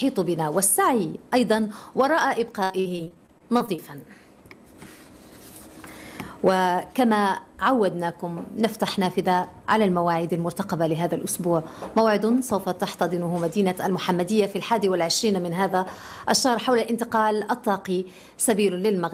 بنا والسعي أيضا وراء إبقائه نظيفا وكما عودناكم نفتح نافذة على المواعيد المرتقبة لهذا الأسبوع موعد سوف تحتضنه مدينة المحمدية في الحادي والعشرين من هذا الشهر حول الانتقال الطاقي سبيل للمغرب